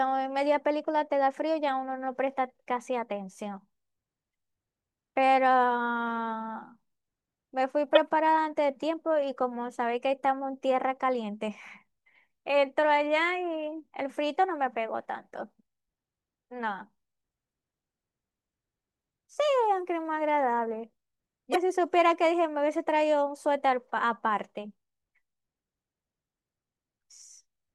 en media película te da frío, ya uno no presta casi atención. Pero. Me fui preparada antes de tiempo y como sabéis que estamos en tierra caliente, entro allá y el frito no me pegó tanto. No, sí, un clima agradable. Ya si supiera que dije me hubiese traído un suéter pa- aparte. S-